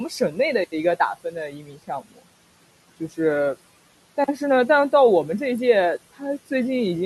们省内的一个打分的移民项目，就是，但是呢，但到我们这一届，他最近已